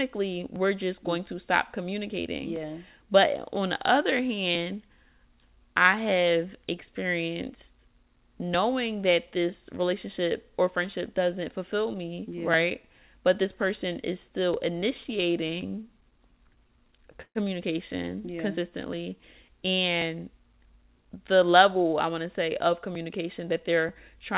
organically we're just going to stop communicating. Yeah. But on the other hand, I have experienced knowing that this relationship or friendship doesn't fulfill me, yeah. right? But this person is still initiating communication yeah. consistently and the level I want to say of communication that they're trying to